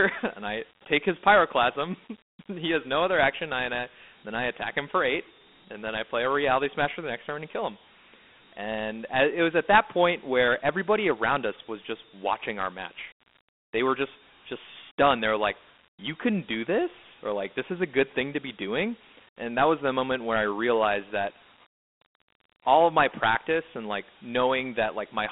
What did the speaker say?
and I take his Pyroclasm. he has no other action, I, and I, then I attack him for eight, and then I play a Reality Smasher the next turn and kill him. And it was at that point where everybody around us was just watching our match. They were just just stunned. They were like, "You can do this?" or like, "This is a good thing to be doing." And that was the moment where I realized that all of my practice and like knowing that like my